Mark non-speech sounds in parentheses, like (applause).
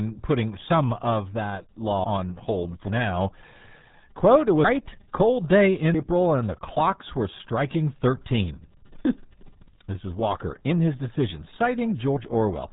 putting some of that law on hold for now. Quote, it was bright, cold day in April and the clocks were striking 13. (laughs) This is Walker in his decision, citing George Orwell.